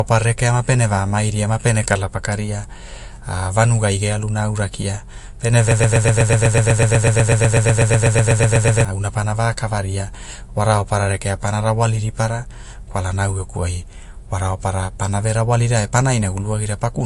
rekea mapene va maaira mapene kala pakaria, vanugai ge aluna aura kia, pene ve auna panavakava ria, wa raopara pana rawali ripara, kwalana au geku ai, wa raopara pana ve rawalira e pana inagulu agira